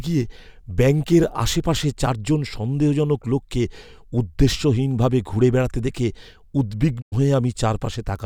গিয়ে ব্যাঙ্কের আশেপাশে চারজন সন্দেহজনক লোককে উদ্দেশ্যহীন ভাবে ঘুরে বেড়াতে দেখে উদ্বিগ্ন হয়ে আমি চারপাশে